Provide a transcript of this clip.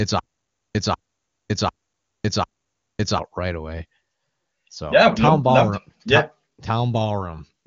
out right away. So yeah, town no, ballroom. No, yeah. town ballroom.